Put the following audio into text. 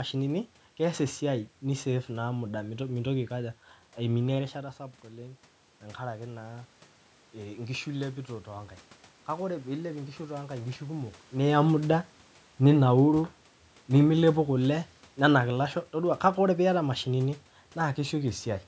imashinini keas esiaai neiseef emuda, meitoki aikoja, aiminie rishata sapuk oleng tengaraki naa inkishu ilepito too inkaek, kake ore piilep inkishu too inkaek inkishu kumok, niya muda, ninauru nimilepu kule nenak lasho kake itodua kake ore pieta imshinini naa kesioki esiai,